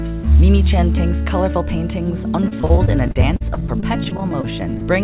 Mimi Chen Ting's colorful paintings unfold in a dance of perpetual motion, bringing